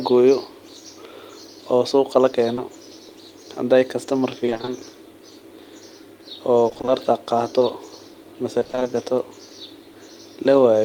gooyo oo suuqa la keeno. Hadday customer fiican oo qudartu kaato masa kagato la waayo.